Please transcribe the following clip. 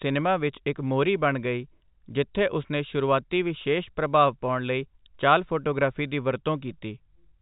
Cinema ਵਿੱਚ ਇੱਕ ਮੋਹਰੀ ਬਣ ਗਈ ਜਿੱਥੇ ਉਸਨੇ ਸ਼ੁਰੂਆਤੀ ਵਿਸ਼ੇਸ਼ ਪ੍ਰਭਾਵ ਪਾਉਣ ਲਈ ਚਾਲ ਫੋਟੋਗ੍ਰਾਫੀ ਦੀ ਵਰਤੋਂ ਕੀਤੀ।